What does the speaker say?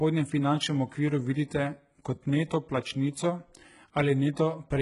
prihodnjem finančnem okviru vidite kot neto plačnico ali neto